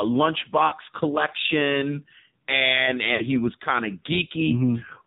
lunchbox collection and and he was kind of geeky. Mm-hmm.